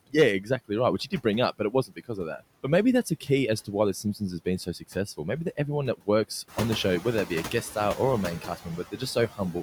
me. Yeah, exactly right. Which he did bring up, but it wasn't because of that. But maybe that's a key as to why The Simpsons has been so successful. Maybe that everyone that works on the show, whether they be a guest star or a main cast member, they're just so humble